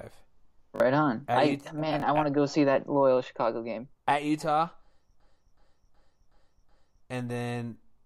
Right on. I, man, I want to go see that Loyola Chicago game at Utah, and then,